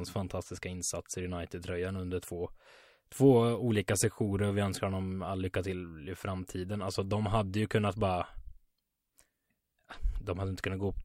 fantastiska insatser i United-tröjan under två två olika sektioner och vi önskar honom all lycka till i framtiden. Alltså de hade ju kunnat bara de hade inte kunnat gå